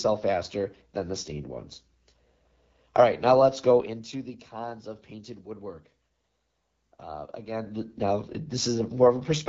sell faster than the stained ones. All right, now let's go into the cons of painted woodwork. Uh, again, th- now this is more of a perspective